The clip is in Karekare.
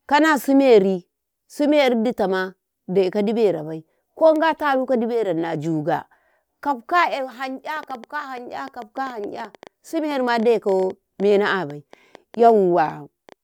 kana siimeri, Siimeri ditama daika diberau bai ko Nga taruka diberau ni a juga kafka a hanϔa- kafka a hanϔa, kafka a hanϔa siimerima dai ka mena'abai, yauwa